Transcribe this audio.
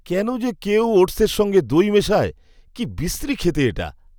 কেন যে কেউ ওটসের সঙ্গে দই মেশায়? কি বিশ্রী খেতে এটা।